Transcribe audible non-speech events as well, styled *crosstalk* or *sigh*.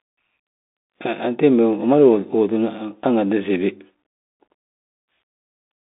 Antiimbi he umada *unintelligible* hanganti usibi wi.